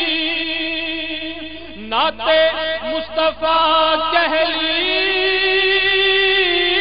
नाते मुस्तफा कहली